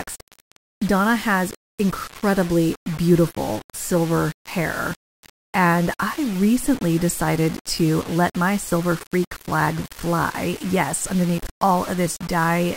Donna has incredibly beautiful silver hair and I recently decided to let my silver freak flag fly. Yes, underneath all of this dye